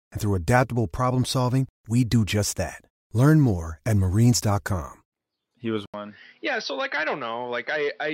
and through adaptable problem solving, we do just that. Learn more at marines.com. He was one. Yeah, so like I don't know, like I